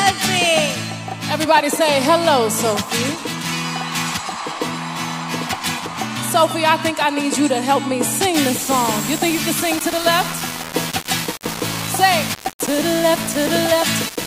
Sophie. Everybody say hello, Sophie. Sophie, I think I need you to help me sing this song. You think you can sing to the left? Say, to the left, to the left,